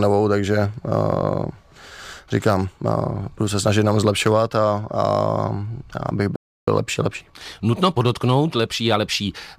novou, takže a, no, říkám, budu se snažit nám zlepšovat a, a, a abych byl lepší a lepší. Nutno podotknout lepší a lepší.